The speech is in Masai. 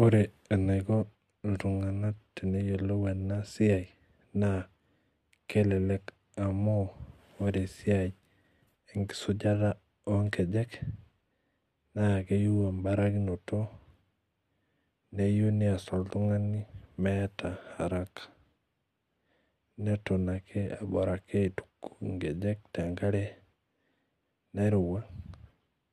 Orebenaiko ltunganak teneyiolou enasiai na kelelek amu pre esiai enkisujata onkejek nayieu embarikinoto nayieu neas oltungani meeta araka neton ake aitobiraki aituku nkejek tenkarw nairowua